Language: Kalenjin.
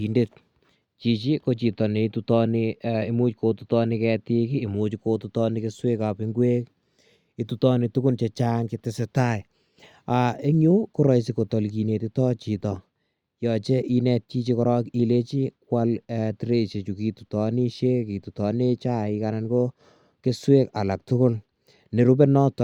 chichi ko imuuch ko tutanii ketik ,imuuch kotutani kesuek ab ingweek itutani tuguun chechaang che tesetai aah en Yuu ko raisi kot ole kinetitoi chitoo, yachei ineet chitoo korong ilechi koyaal traishek chutoon chu kitutaneen kitutaneen chaik anan ko kesuek alaak tugul nerubee notoon